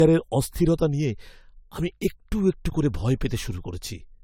বাজারের অস্থিরতা নিয়ে আমি একটু একটু করে ভয় পেতে শুরু করেছি।